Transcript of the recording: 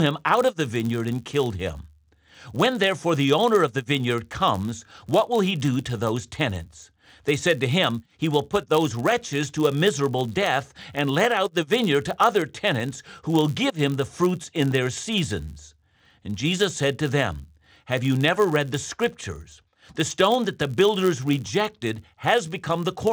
him out of the vineyard and killed him. When therefore the owner of the vineyard comes, what will he do to those tenants? They said to him, He will put those wretches to a miserable death and let out the vineyard to other tenants who will give him the fruits in their seasons. And Jesus said to them, Have you never read the Scriptures? The stone that the builders rejected has become the